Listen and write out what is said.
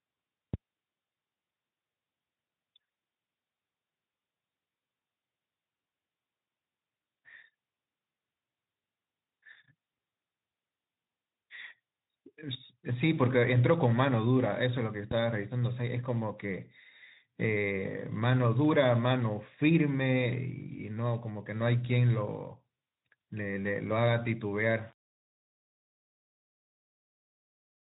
Es- Sí, porque entró con mano dura, eso es lo que yo estaba revisando. o sea, es como que eh, mano dura, mano firme y no, como que no hay quien lo, le, le- lo haga titubear.